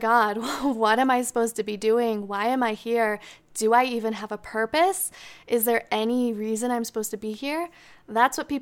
God, what am I supposed to be doing? Why am I here? Do I even have a purpose? Is there any reason I'm supposed to be here? That's what people